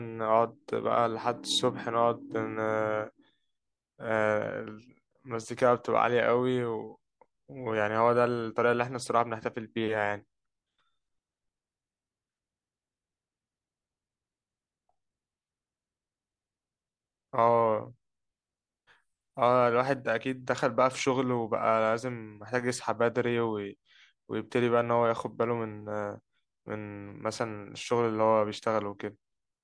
نقعد بقى لحد الصبح نقعد ن... آه، المزيكا بتبقى عالية قوي و... ويعني هو ده الطريقة اللي احنا الصراحة بنحتفل بيها يعني اه اه الواحد اكيد دخل بقى في شغل وبقى لازم محتاج يصحى بدري وي... ويبتدي بقى ان هو ياخد باله من آه، من مثلا الشغل اللي هو بيشتغله وكده